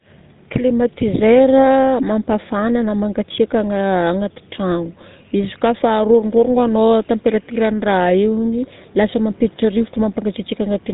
Climatiseur: mampafana na mangatsiaka agna- agnaty tragno. Izy ka fa arorondrorognanao températuren'i raha io igny, lasa mampiditra rivotra mampangatsiatsiaka agnatin'ny